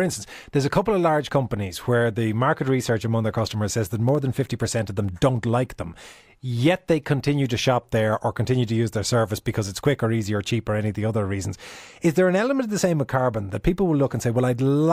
instance, there's a couple of large companies where the market research among their customers says that more than 50% of them don't like them. Yet they continue to shop there or continue to use their service because it's quick or easy or cheap or any of the other reasons. Is there an element of the same with carbon that people will look and say, well, I'd like